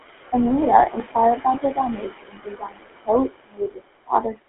Anita, inspired by her dalmatian, designs a coat made with spotted